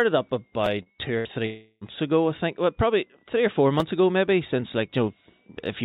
up about two or three months ago, I think. Well, probably three or four months ago, maybe. Since like you know, if you